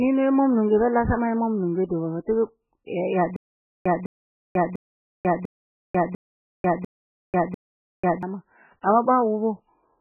ya monm nungo doboh tebeh a dingo damn amma boh a wubo,